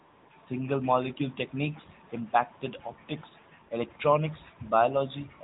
Single-molecule techniques impacted optics, electronics, biology,